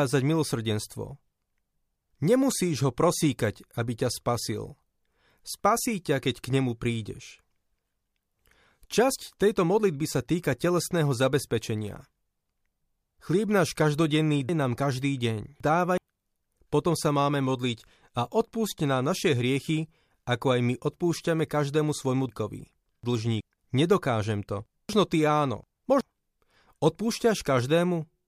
milosrdenstvo. Nemusíš ho prosíkať, aby ťa spasil. Spasí ťa, keď k nemu prídeš. Časť tejto modlitby sa týka telesného zabezpečenia. Chlieb náš každodenný dávaj nám každý deň. Potom sa máme modliť a odpúšť nám naše hriechy, ako aj my odpúšťame každému svojmu dlžníkovi. Nedokážem to. Možno ty áno. Odpúšťaš každému?